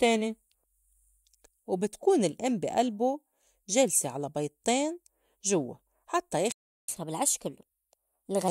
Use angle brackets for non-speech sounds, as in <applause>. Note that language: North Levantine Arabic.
تاني <noise> وبتكون الأم بي ألبو جالسة على بيضتين جوّا حتّى يخرب العش كلّو